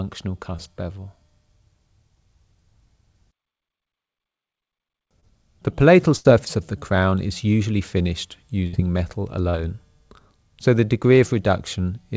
functional cusp bevel. The palatal surface of the crown is usually finished using metal alone, so the degree of reduction